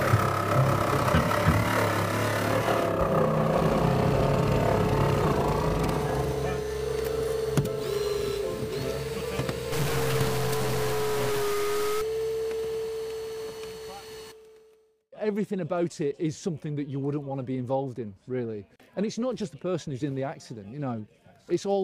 everything about it is something that you wouldn't want to be involved in, really. And it's not just the person who's in the accident, you know. It's all